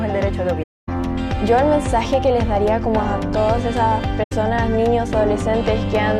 el derecho de opinar. Yo el mensaje que les daría como a todas esas personas, niños, adolescentes que han